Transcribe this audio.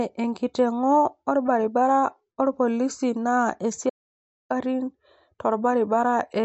enkitengo orbaribara orpolisi naa esiai oongarrin torbaribara